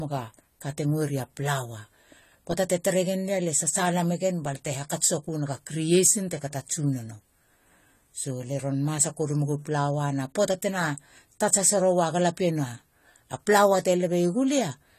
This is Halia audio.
megen ba lia te hakats sokö neg a criesin te kata tsunono. So lien ron masa koru meieg u plaua na pöata tena tats hase ro galapien a plaua te lebe gulia,